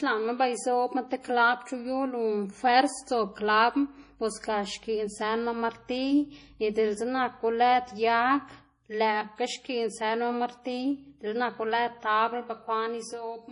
xlaꞌma ba izoꞌbma ti klab chu yu lu fuers sdzoꞌb klabna bos ga xkiꞌn sënma martiy y diꞌltse naku lëd yag lëꞌkga xkiꞌn sënma martiy dela naku lëd tabl bekwaꞌn izoꞌbma